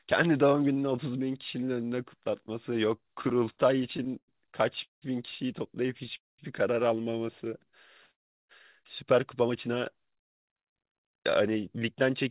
kendi doğum gününü 30 bin kişinin önünde kutlatması yok. Kurultay için kaç bin kişiyi toplayıp hiçbir karar almaması. Süper Kupa maçına hani ligden